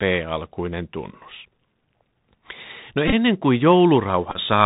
P-alkuinen tunnus. No ennen kuin joulurauha